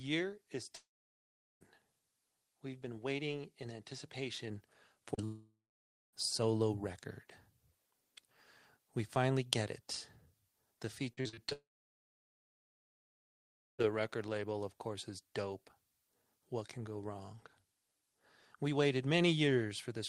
year is We've been waiting in anticipation for solo record. We finally get it. The features are dope. The record label, of course, is dope. What can go wrong? We waited many years for this